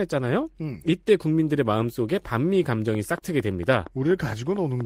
쫓아냈잖아요. 음. 이때 국민들의 마음속에 반미 감정이 싹트게 됩니다. 우리를 가지고 노는구나.